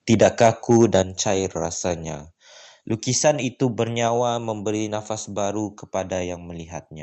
tidak kaku dan cair rasanya. Lukisan itu bernyawa memberi nafas baru kepada yang melihatnya.